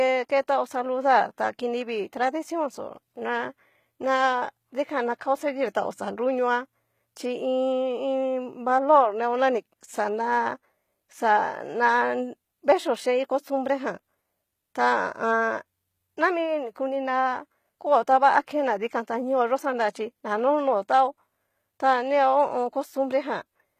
ke ketao saludar, ta kinivii tradición xó na na. dikan na kao seguir ta oxa nruñoa, chí iin iin valor neo na ni'xana xana vechio xin costumbrejan ta ha a an. nami ni kuní na ko ta va akena dikan ta ñó yo xanrá chí xa no notao ta neo ho o on. costumbre ján